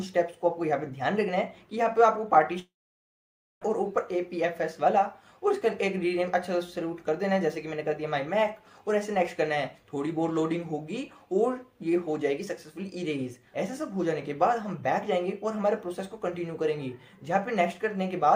steps को आपको यहाँ पे ध्यान रखना है कि यहाँ पे आपको पार्टीशन और ऊपर ए पी एफ एस वाला और इसका एक रीनेम अच्छा से रूट कर देना है जैसे कि मैंने कर दिया माई मैक और ऐसे नेक्स्ट करना है थोड़ी बहुत लोडिंग होगी और ये हो जाएगी सक्सेसफुल इरेज ऐसे सब हो जाने के बाद हम बैक जाएंगे और हमारे प्रोसेस को कंटिन्यू करेंगे जहाँ पे नेक्स्ट करने के